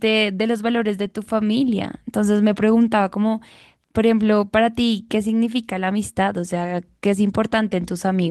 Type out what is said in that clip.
de los valores de tu familia. Entonces me preguntaba cómo Por ejemplo, para ti, ¿qué significa la amistad? O sea, ¿qué es importante en tus